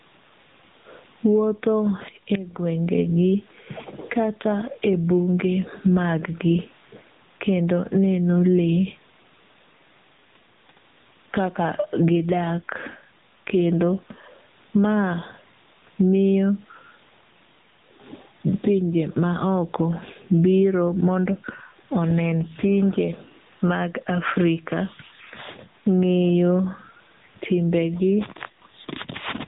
wuotho e gwenge gi kata e bunge mag gi kendo neno lee kaka gidak kendo ma miyo pinje maoko biro mondo onen pinje mag Africa, ng'eyo timbegi,